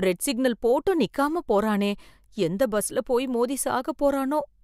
Red signal போட்டும் நிக்காம போறானே, எந்த பஸ்ல போய் மோதி சாக போறானோ?